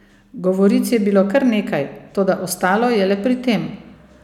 Govoric je bilo kar nekaj, toda ostalo je le pri tem.